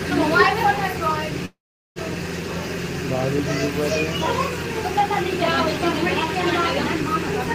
भाभी